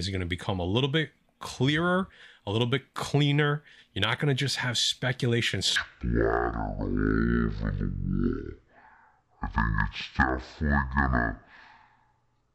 is going to become a little bit clearer, a little bit cleaner. You're not going to just have speculation splattered all over the wall. I think it's definitely going to